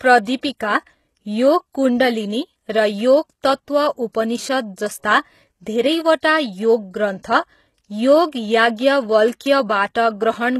प्रदिपिका, योग कुण्डलिनी र योग तत्त्व उपनिषद् जस्ता धेरैवटा योग ग्रन्थ, योग याज्ञवल्क्यबाट ग्रहण